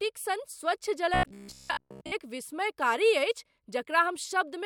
सन स्वच्छ जलक दृश्य एतेक विस्मयकारी अछि जेकरा हम शब्दमे